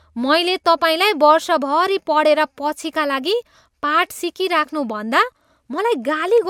मैले तपाईँलाई वर्षभरि पढेर पछिका लागि पाठ सिकिराख्नु भन्दा मलाई गाली